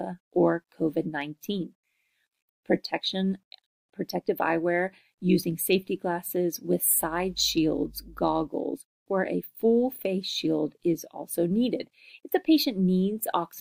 or COVID 19. Protection, protective eyewear using safety glasses with side shields, goggles, where a full face shield is also needed. If the patient needs